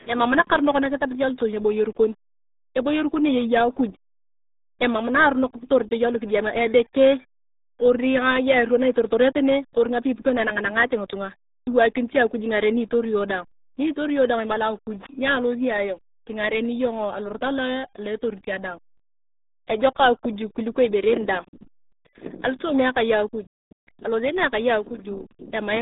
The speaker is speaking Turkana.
emam nakarunok na kitapete iyong alotoomi eboyer kon eboyer kon yei akuj emam narunok kitorete iyong alokidiama edeke, kori ng’ang’ario na itorotoote ne, kori ngapikipikio na enangangate ngitunga. Iwakinit iyong akuj ngaren ni itori iyong daang ni itori iyong daang ibala akuj nya alosi ayong, kingaren iyong alorot aloa etorit ayong dang. Ejok akuj kuliko ibore en daang. Alotoomi akai akuj, alosene ayong kai akuj emaimaene